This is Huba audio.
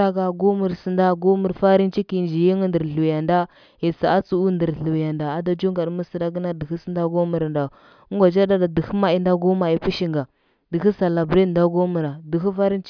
graga ko mɚrsɚndo go mɚr farinciki nji yiyanghɚ nɚɚr dluya nda ya ja tsu ndɚr dluyanda ada jo ngadɚ mɚsɚdagɚ na dɚhɚ sɚnda ga mɚr nda wa. ɚngwa ja ɗa dɚhɚ mai nda ko ai pɚshinga, dɚhɚ celebrate nda go mɚra, dɚhɚ farinciki